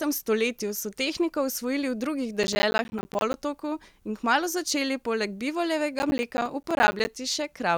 stoletju so tehniko osvojili v drugih deželah na polotoku in kmalu začeli poleg bivoljega mleka uporabljati še